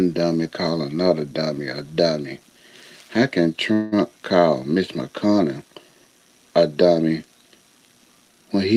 dummy call another dummy a dummy? How can Trump call Mitch McConnell a dummy when